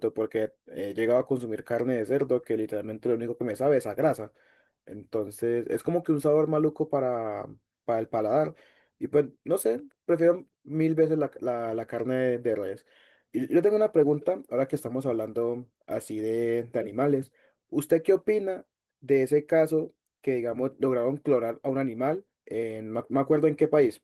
porque he llegado a consumir carne de cerdo que literalmente lo único que me sabe es a grasa. Entonces, es como que un sabor maluco para, para el paladar. Y pues, no sé, prefiero mil veces la, la, la carne de, de res. Y yo tengo una pregunta, ahora que estamos hablando así de, de animales. ¿Usted qué opina de ese caso? que, digamos, lograron clonar a un animal, en, no me acuerdo en qué país,